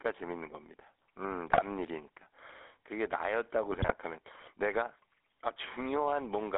재밌는 겁니다. 음, 남일이니까. 그게 나였다고 생각하면 내가 아, 중요한 뭔가,